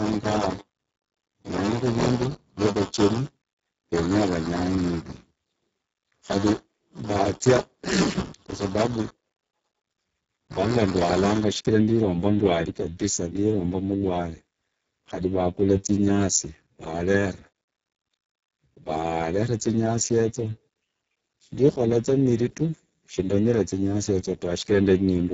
ango enao nyanyeku vindu, vya vacheni venya vanyanye givi, khuri vaazia, kwa sababu valla dwalanga shichi ndilomba ndwali kabisa, ndilomba murware, khari vaagura zinyasi, varera, varera zinyasi yezo, ndikola za miri tuu, ndamira zinyasi yezo daa sichira ndari ni